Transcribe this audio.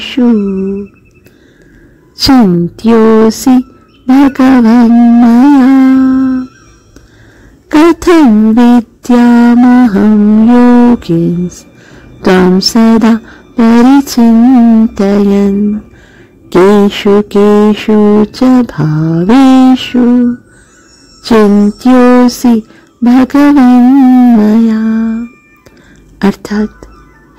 चिन्त्योऽसि भगवन्मया कथं विद्यामहं योगिन् त्वां सदा परिचिन्तयन् केषु केषु च भावेषु चिन्त्योऽसि भगवन्मया अर्थात